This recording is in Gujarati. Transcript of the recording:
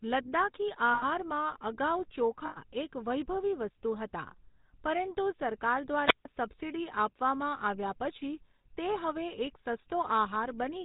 લદ્દાખી આહારમાં અગાઉ ચોખા એક વૈભવી વસ્તુ હતા, પરંતુ સરકાર દ્વારા સબસિડી આપવામાં આવ્યા પછી તે હવે એક સસ્તો આહાર બની